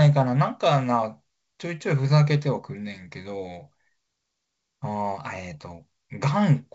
いかな。なんかな、ちょいちょいふざけてはくんねんけど、あー、あえーっと、頑